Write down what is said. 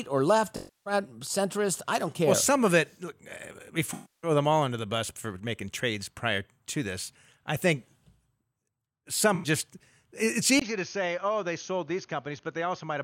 or left, Democrat, centrist. I don't care. Well, some of it, look, uh, before them all under the bus for making trades prior to this, I think some just. It's easy to say, oh, they sold these companies, but they also might have